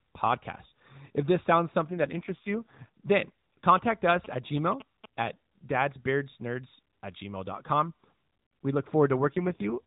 podcast. If this sounds something that interests you, then contact us at Gmail at dadsbeardsnerds at gmail.com. We look forward to working with you